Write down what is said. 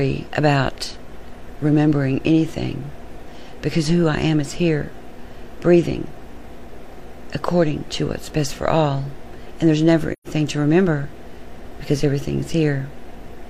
about remembering anything because who I am is here breathing according to what's best for all, and there's never anything to remember because everything's here.